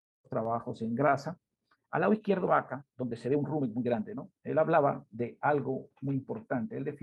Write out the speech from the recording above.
trabajos en grasa. Al lado izquierdo vaca donde se ve un rumen muy grande, ¿no? Él hablaba de algo muy importante. Él